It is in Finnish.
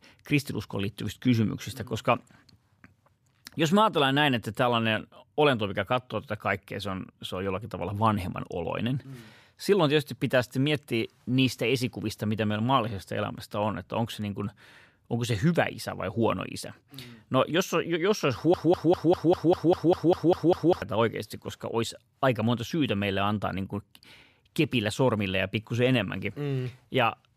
kristinuskoon liittyvistä kysymyksistä, mm. koska jos mä ajatellaan näin, että tällainen olento, mikä katsoo tätä kaikkea, se on, se on jollakin tavalla vanhemman oloinen, mm. silloin tietysti pitää sitten miettiä niistä esikuvista, mitä meillä maallisesta elämästä on, että onko se niin kuin, onko se hyvä isä vai huono isä. Mm. No jos, jos olisi huono, pelätä oikeasti, koska olisi aika monta syytä meille antaa niin kuin kepillä sormille ja pikkusen enemmänkin. Mm. Ja